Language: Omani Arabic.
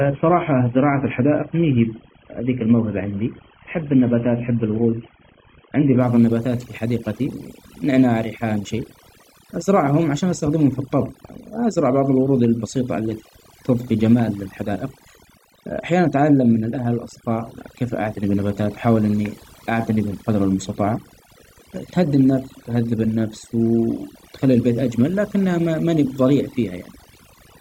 بصراحة زراعة الحدائق هذه الموهبة عندي أحب النباتات أحب الورود ، عندي بعض النباتات في حديقتي، نعناع ،ريحان، شئ أزرعهم عشان أستخدمهم في الطبخ. أزرع بعض الورود البسيطه اللي تطفي جمال للحدائق أحيانا أتعلم من الأهل الأصدقاء كيف أعتني بانباتات أحاول إني أعتني بهم قدر المستطاع تهدي النفس وتهذب النفس ، و تخلي البيت أجمل ما- ماني ظريع فيه يعني.